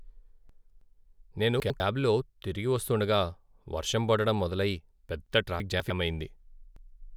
నేను క్యాబ్లో తిరిగి వస్తుండగా వర్షం పడడం మొదలై, పెద్ద ట్రాఫిక్ జామ్ అయింది.